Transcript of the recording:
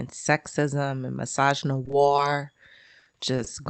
and sexism and misogynoir just